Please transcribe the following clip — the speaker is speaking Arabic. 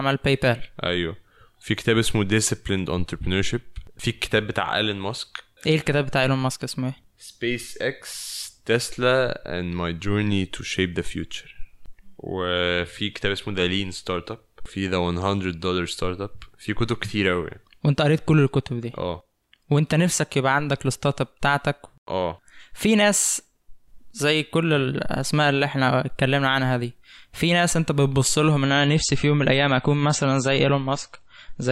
عمل باي بال ايوه في كتاب اسمه ديسيبليند انتربرينور شيب في الكتاب بتاع الين ماسك ايه الكتاب بتاع ايلون ماسك اسمه ايه؟ سبيس اكس تسلا اند ماي جورني تو شيب ذا فيوتشر وفي كتاب اسمه ذا لين ستارت اب في ذا 100 دولار ستارت اب في كتب كتير قوي يعني. وانت قريت كل الكتب دي اه وانت نفسك يبقى عندك الستارت اب بتاعتك اه في ناس زي كل الاسماء اللي احنا اتكلمنا عنها دي في ناس انت بتبص لهم ان انا نفسي في يوم من الايام اكون مثلا زي ايلون ماسك زي